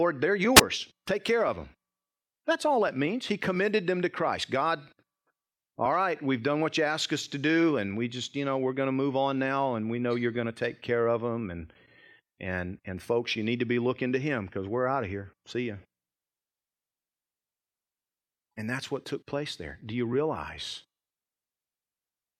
Lord, they're yours. Take care of them. That's all that means. He commended them to Christ. God, all right, we've done what you asked us to do, and we just, you know, we're going to move on now, and we know you're going to take care of them. And, and, and folks, you need to be looking to Him because we're out of here. See ya. And that's what took place there. Do you realize